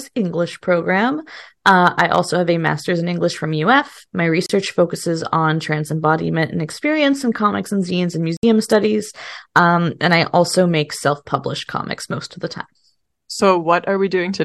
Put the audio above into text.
English program. Uh, I also have a master's in English from UF. My research focuses on trans embodiment and experience in comics and zines and museum studies. Um, and I also make self published comics most of the time. So, what are we doing